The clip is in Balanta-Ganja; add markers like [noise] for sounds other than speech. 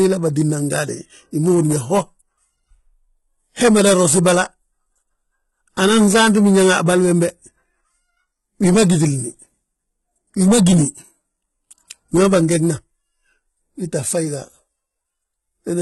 hila bâti nan gaade, hi ma húrin [noise] yaa [noise] ho mada rosi bala. Anan saanti biñaŋ a bali wembe, [noise] wi magtilini wi ma gíni, wi ma bângena, wii tta fayi ga. [noise] Wee tínga